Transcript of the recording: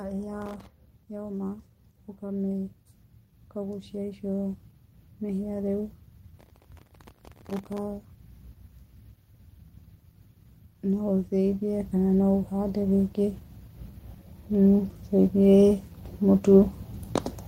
yoma ũkamĩ ũkagucia icio mĩhĩa rĩu, ũka pause no ũthĩithie kana no ũhande rĩngĩ. No ũthĩithie mũtu